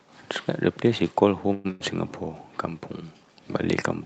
the place you call home in Singapore kampung Balik